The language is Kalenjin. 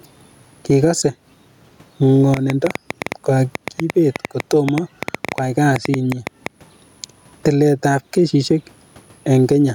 kikase ngonindo kokakipet ko tomo ko ai kasit nyin ing tilet ap kesishek ing Kenya"